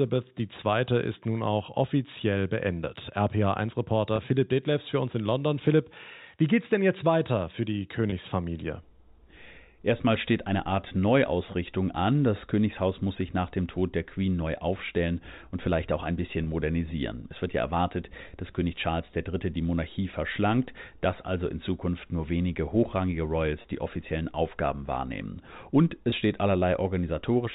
Elizabeth II. ist nun auch offiziell beendet. RPA1-Reporter Philipp Detlefs für uns in London. Philipp, wie geht's denn jetzt weiter für die Königsfamilie? Erstmal steht eine Art Neuausrichtung an. Das Königshaus muss sich nach dem Tod der Queen neu aufstellen und vielleicht auch ein bisschen modernisieren. Es wird ja erwartet, dass König Charles III. die Monarchie verschlankt, dass also in Zukunft nur wenige hochrangige Royals die offiziellen Aufgaben wahrnehmen. Und es steht allerlei organisatorisches